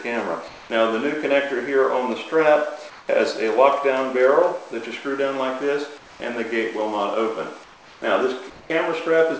camera. Now the new connector here on the strap has a lockdown barrel that you screw down like this and the gate will not open. Now this camera strap is